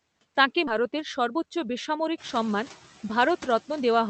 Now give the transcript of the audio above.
তাকে ভারতের সর্বোচ্চ বেসামরিক সম্মান, ভারতরত্ন দেওয়া